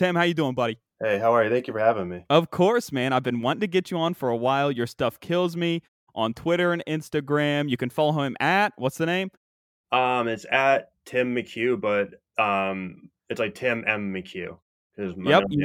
Tim, how you doing, buddy? Hey, how are you? Thank you for having me. Of course, man. I've been wanting to get you on for a while. Your stuff kills me on Twitter and Instagram. You can follow him at what's the name? Um, it's at Tim McHugh, but um, it's like Tim M McHugh. Yep, you